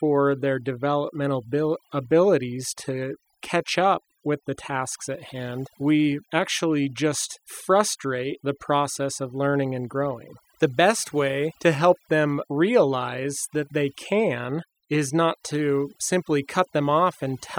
for their developmental bil- abilities to catch up with the tasks at hand, we actually just frustrate the process of learning and growing. The best way to help them realize that they can is not to simply cut them off and tell